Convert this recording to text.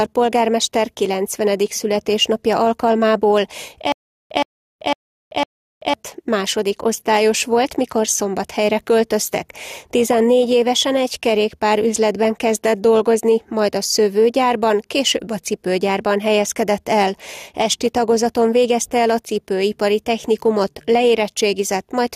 polgármester 90. születésnapja alkalmából. született, második osztályos volt, mikor szombathelyre költöztek. 14 évesen egy kerékpár üzletben kezdett dolgozni, majd a szövőgyárban, később a cipőgyárban helyezkedett el. Esti tagozaton végezte el a cipőipari technikumot, leérettségizett, majd